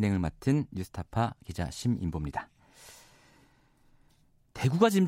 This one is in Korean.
진행을 맡은 뉴스타파 기자 심인보입니다. 대구가 지금